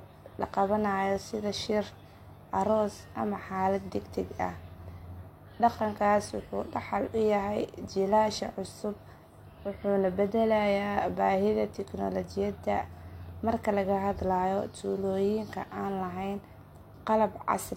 lagadanayo sidha aross ama halad dagdag ah, dagankas waha dahal uyahay sadhasha cusub oo labadalayo bahida technology marka lagahadlayo tuloyinka an lahayn qalab casri